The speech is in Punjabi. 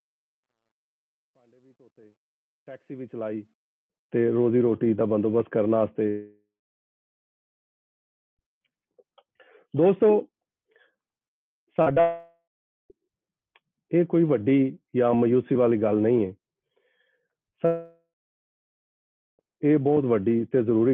ਪੜਾਈ ਦੇ ਦੌਰਾਨ ਭਾਂਡੇ ਵੀ ਧੋਤੇ ਟੈਕਸੀ ਵੀ ਚਲਾਈ ਤੇ ਰੋਜ਼ੀ ਰੋਟੀ ਦਾ ਬੰਦੋਬਸਤ ਕਰਨ ਵਾਸਤੇ ਦੋਸਤੋ ਸਾਡਾ ਇਹ ਕੋਈ ਵੱਡੀ ਜਾਂ ਮਯੂਸੀ ਵਾਲੀ ਗੱਲ ਨਹੀਂ ਹੈ ਇਹ ਬਹੁਤ ਵੱਡੀ ਤੇ ਜ਼ਰੂਰੀ